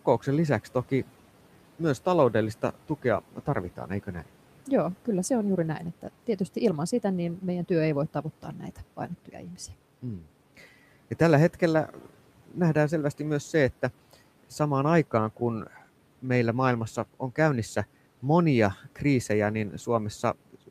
rukouksen lisäksi toki myös taloudellista tukea tarvitaan, eikö näin? Joo, kyllä se on juuri näin, että tietysti ilman sitä niin meidän työ ei voi tavoittaa näitä vainottuja ihmisiä. Mm. Ja tällä hetkellä nähdään selvästi myös se, että samaan aikaan kun meillä maailmassa on käynnissä monia kriisejä, niin Suomessa